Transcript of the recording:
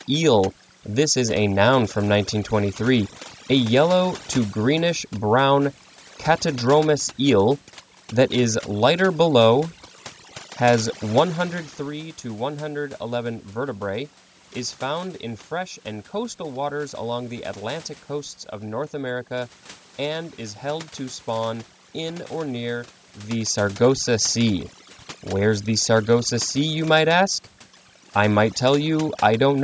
eel. This is a noun from 1923. A yellow to greenish brown catadromous eel that is lighter below, has 103 to 111 vertebrae, is found in fresh and coastal waters along the Atlantic coasts of North America and is held to spawn in or near the Sargasso Sea. Where's the Sargasso Sea, you might ask? I might tell you I don't